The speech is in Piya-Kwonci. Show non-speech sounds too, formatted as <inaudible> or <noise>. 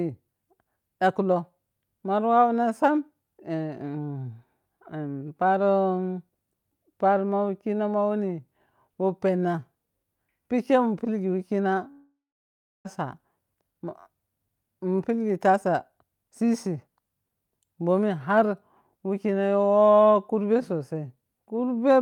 ɗakkulou, mari wawu nan sam eh <hesitation> paro, paro ma wikina ma wani whe penna, pike mun pilgi wekina tasa, mun pilgi tasa, sisi, bomi har wikina yoh kurbe sosai, kurbe